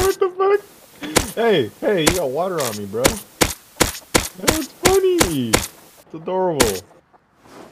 the fuck? Hey, hey, you got water on me, bro. That's funny. It's adorable.